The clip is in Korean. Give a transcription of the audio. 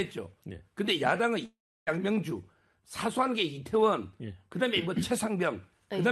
했겠죠. 예. 예. 근데 야당은 양명주, 사소한 게 이태원, 예. 그다음에 뭐 최상병, 네.